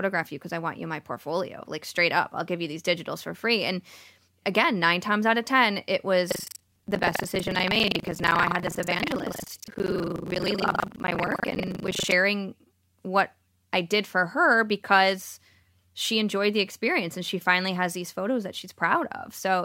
photograph you because I want you in my portfolio. Like, straight up, I'll give you these digitals for free. And again, nine times out of 10, it was the best decision I made because now I had this evangelist who really loved my work and was sharing what I did for her because she enjoyed the experience and she finally has these photos that she's proud of. So